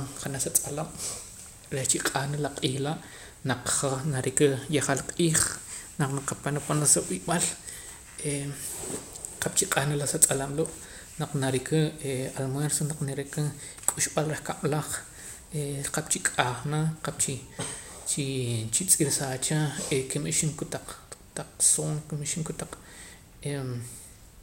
janaj sa tz'alab' reh chiq'ah na la q'iij laa' naq hoj narika yejaal q'iij naq qapan pan sa wi'b'al qap chiq'ah na sa tz'alab' loo' naq narika almuerzo naq narika k'uxb'al reh kab'laj qap chi q'ahna qap chi chitz'irsaa cha e ka'ab' ixib' kitaq taq son ka'ab' ixib' kotaq